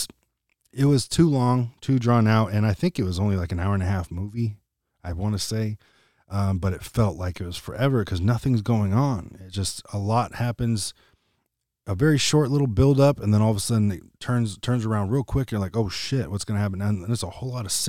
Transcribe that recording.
it was too long, too drawn out, and I think it was only like an hour and a half movie. I want to say. Um, but it felt like it was forever because nothing's going on. It just a lot happens a very short little build up and then all of a sudden it turns turns around real quick and you're like oh shit what's going to happen and there's a whole lot of sitting